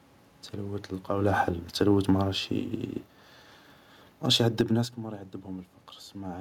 تلوث نلقاوله حل, التلوث ماراهش يعدب ناس كيما راه يعدبهم الفقر سما